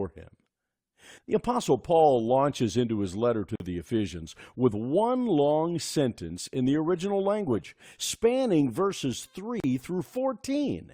him. The Apostle Paul launches into his letter to the Ephesians with one long sentence in the original language, spanning verses 3 through 14.